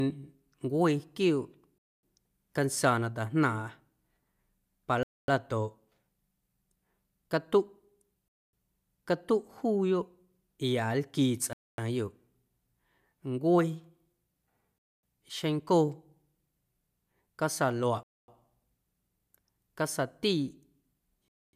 ncuee quiooꞌ cansaa na tajnaaⁿꞌa palaꞌtoo, catuꞌ, catuꞌ juuyoꞌ ya nlquii tsꞌaⁿyoꞌ, ncuee, xeⁿncoo, casaaluaꞌ, casaatiiꞌ,